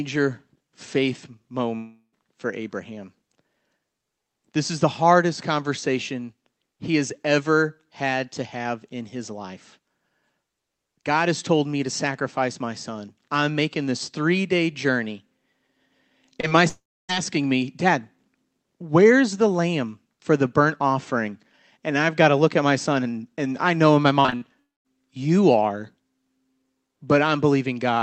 major faith moment for Abraham. This is the hardest conversation he has ever had to have in his life. God has told me to sacrifice my son. I'm making this three day journey. And my asking me, Dad, where's the lamb for the burnt offering? And I've got to look at my son, and, and I know in my mind, you are, but I'm believing God